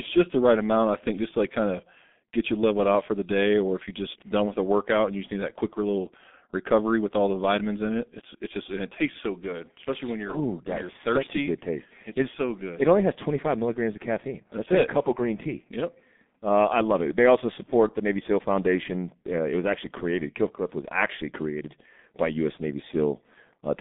just the right amount, I think, just to like kind of get you leveled out for the day, or if you just done with a workout and you just need that quicker little recovery with all the vitamins in it. It's it's just and it tastes so good, especially it's, when you're, ooh, God, you're thirsty. Such a good taste. It's, it's, so good. It only has 25 milligrams of caffeine. That's, That's it. a cup of green tea. Yep. Uh, I love it. They also support the Navy SEAL Foundation. Uh, it was actually created. Kill Cliff was actually created by U.S. Navy SEAL uh, to